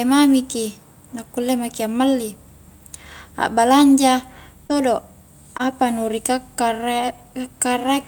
mami ki na kulle maki ammali, a'balanja todo apa nu ri kakkara-kakkarakia